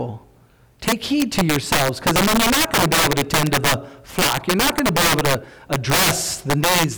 Take heed to yourselves, because and then you're not going to be able to tend to the flock. You're not going to be able to address the needs